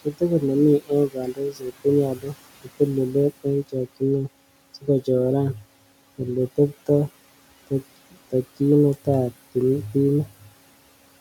Chi tugul nemi en kondoiset, konyolu kotil tilet en chokchinet sikochoran ele tebtoo tokyonet ab timit.